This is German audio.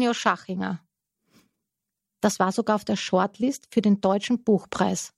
Schachinger. Das war sogar auf der Shortlist für den Deutschen Buchpreis.